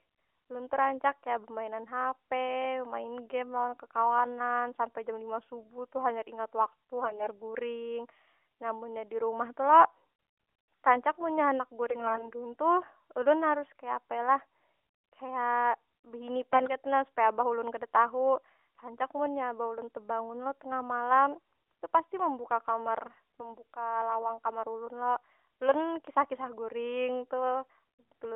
ulun tu rancak kaya bemainan hape, main game lawan kekawanan sampe jam lima subuh tu hanyar ingat waktu, hanyar guring. Nah munnya di rumah tu lo, rancak munnya handak guring landung tuh ulun harus kaya apa yo lah? Kaya, behinipan kaytu nah supaya abah ulun kada tahu. Rancak munnya abah ulun tebangun lo tengah malam, tu pasti membuka kamar, membuka lawang kamar ulun lo. Ulun kisah- kisah guring tuh. Itu